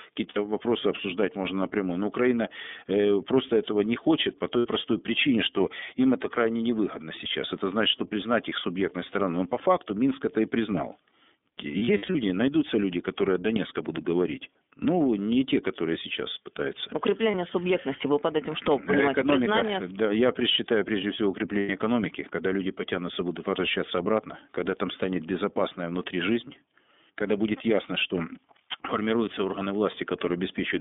какие-то вопросы обсуждать можно напрямую. Но Украина э, просто этого не хочет по той простой причине, что им это крайне невыгодно сейчас. Это значит, что признать их субъектной стороной. Но по факту Минск это и признал. Есть люди, найдутся люди, которые от Донецка будут говорить. Ну, не те, которые сейчас пытаются. Укрепление субъектности, вы под этим что э, понимаете? Экономика, Признание... Да, я присчитаю прежде всего, укрепление экономики, когда люди потянутся, будут возвращаться обратно, когда там станет безопасная внутри жизнь, когда будет ясно, что формируются органы власти, которые обеспечивают